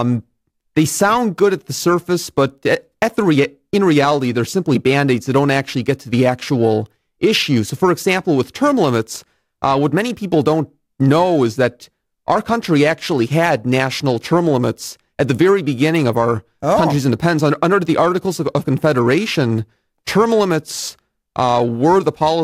they sound good at the surface, but at, at the re- in reality, they're simply band aids that don't actually get to the actual issue. So, for example, with term limits, uh, what many people don't know is that our country actually had national term limits at the very beginning of our oh. country's independence. Under the Articles of, of Confederation, term limits uh, were the policy